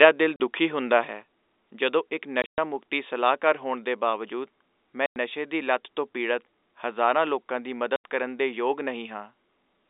ਦਿਲ ਦੁੱਖੀ ਹੁੰਦਾ ਹੈ ਜਦੋਂ, ਇੱਕ ਨਸ਼ਾ ਮੁਕਤੀ ਸਲਾਹਕਾਰ ਹੋਣ ਦੇ ਬਾਵਜੂਦ, ਮੈਂ ਨਸ਼ੇ ਦੀ ਲਤ ਤੋਂ ਪੀੜਤ ਹਜ਼ਾਰਾਂ ਲੋਕਾਂ ਦੀ ਮਦਦ ਕਰਨ ਦੇ ਯੋਗ ਨਹੀਂ ਹਾਂ।